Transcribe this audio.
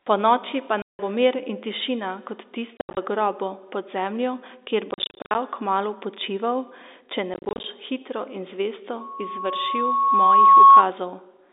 Ponoči pa bo mir in tišina kot tista v grobu, pod zemljo, kjer boš prav kmalu počival, če ne boš hitro in zvesto izvršil mojih ukazov!